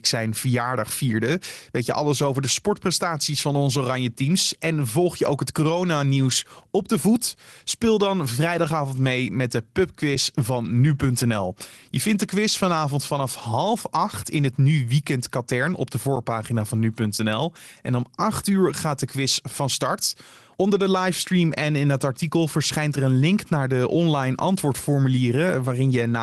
zijn verjaardag vierde? Weet je alles over de sportprestaties van onze oranje teams? En volg je ook het coronanieuws op de voet? Speel dan vrijdagavond mee met de pubquiz van nu.nl. Je vindt de quiz vanavond vanaf half acht in het Nu Weekend Katern op de voorpagina van nu.nl. En om acht 8 uur gaat de quiz van start. Onder de livestream en in het artikel verschijnt er een link naar de online antwoordformulieren, waarin je na